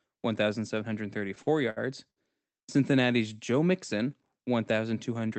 1,734 yards, Cincinnati's Joe Mixon, 1,205